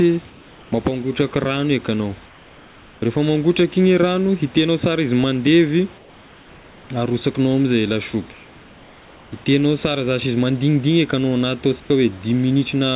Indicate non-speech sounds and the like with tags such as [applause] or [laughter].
mampangotraky ragno eka agnao, rehefa mangotraka igny ragno, hitegnao sara izy mandevy [noise] arosakignao amizay lasopy, hitegnao sara zashy izy mandindiny eka agnao na ataonsika hoe dimy minitra